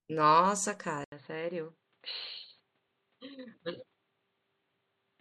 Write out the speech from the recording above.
Nossa, cara, sério? mas-